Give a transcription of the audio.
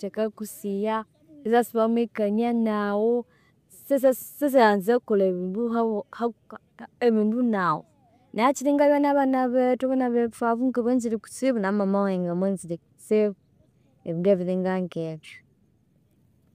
akakusigha isyanzire erikania naghu, sasa salisasanza erikolha ebindu naghu. Neryo hakyiri ingabya nabana bethu, abana bethu abo ngabanzire kutsibu namama wayi ngamwanzire kutsibu, ebindu ebiringangebyu.